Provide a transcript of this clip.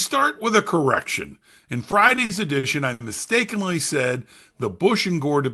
start with a correction. In Friday's edition, I mistakenly said the Bush and Gore